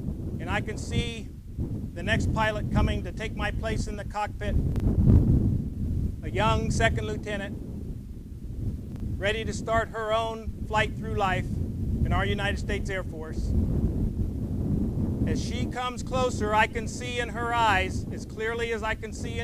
and I can see the next pilot coming to take my place in the cockpit, a young second lieutenant, ready to start her own flight through life in our United States Air Force. As she comes closer, I can see in her eyes, as clearly as I can see